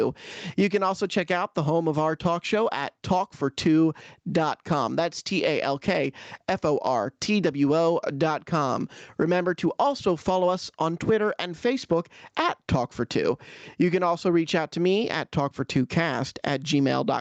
You can also check out the home of our talk show at Talk for Two dot com. That's T A L K F O R T W O dot com. Remember to also follow us on Twitter and Facebook at Talk for Two. You can also reach out to me at talkfor2cast at gmail.com.